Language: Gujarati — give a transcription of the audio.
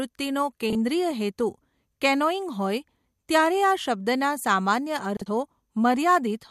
પ્રવૃતિનો કેન્દ્રીય હેતુ કેનોઇંગ હોય ત્યારે આ શબ્દના સામાન્ય અર્થો મર્યાદિત